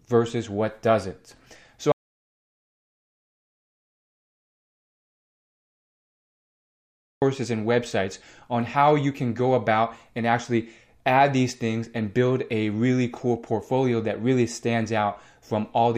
versus what doesn't. So, resources and websites on how you can go about and actually add these things and build a really cool portfolio that really stands out from all